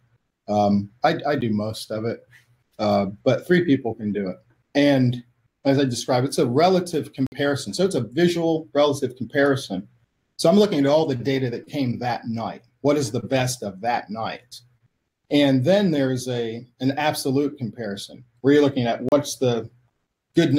Um, I, I do most of it, uh, but three people can do it. And as I described, it's a relative comparison. So it's a visual relative comparison. So I'm looking at all the data that came that night what is the best of that night and then there's a an absolute comparison where you're looking at what's the goodness